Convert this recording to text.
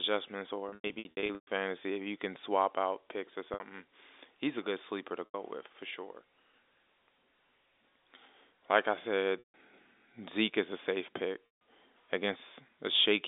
adjustments or maybe daily fantasy, if you can swap out picks or something, he's a good sleeper to go with for sure. Like I said, Zeke is a safe pick against a shaky